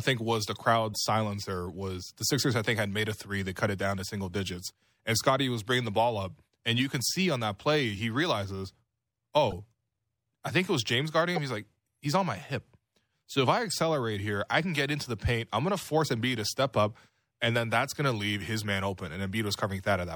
think was the crowd silencer, was the Sixers, I think, had made a three. They cut it down to single digits. And Scotty was bringing the ball up. And you can see on that play, he realizes, oh, I think it was James guarding him. He's like, he's on my hip. So if I accelerate here, I can get into the paint. I'm going to force Embiid to step up, and then that's going to leave his man open. And Embiid was covering that at that